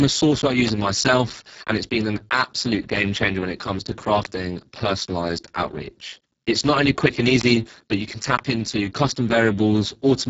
a Sourcewhale user myself, and it's been an absolute game changer when it comes to crafting personalized outreach. It's not only quick and easy, but you can tap into custom variables, automate